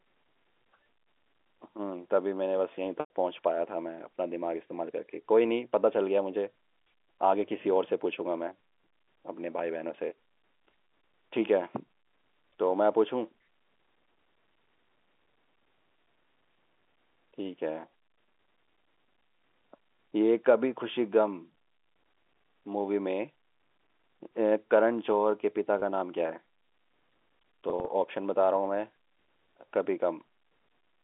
हम्म तभी मैंने बस यहीं तक पहुंच पाया था मैं अपना दिमाग इस्तेमाल करके कोई नहीं पता चल गया मुझे आगे किसी और से पूछूंगा मैं अपने भाई बहनों से ठीक है तो मैं पूछूं ठीक है ये कभी खुशी गम मूवी में अ, करण जौहर के पिता का नाम क्या है तो ऑप्शन बता रहा हूँ मैं कभी गम